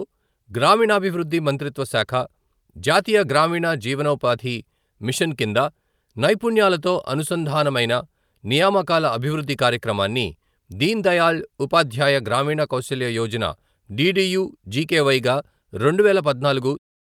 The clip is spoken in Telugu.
గ్రామీణాభివృద్ధి మంత్రిత్వ శాఖ, జాతీయ గ్రామీణ జీవనోపాధి మిషన్ కింద నైపుణ్యాలతో అనుసంధానమైన నియామకాల అభివృద్ధి కార్యక్రమాన్ని దీన్దయాళ్ ఉపాధ్యాయ గ్రామీణ కౌశల్య యోజన డిడియు జికెవై గా రెండువేల పద్నాలుగు